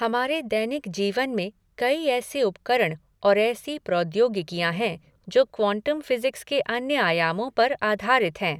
हमारे दैनिक जीवन में कई ऐसे उपकरण और ऐसी प्रौद्योगिकियां हैं जो क्वांटम फ़िज़िक्स के अन्य आयामों पर आधारित हैं।